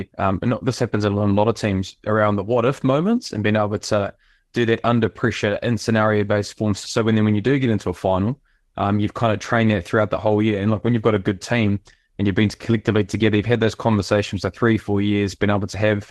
um, this happens in a lot of teams around the what if moments and being able to do that under pressure in scenario based forms. So when then when you do get into a final, um, you've kind of trained that throughout the whole year. And like when you've got a good team and you've been collectively together, you've had those conversations for three, four years, been able to have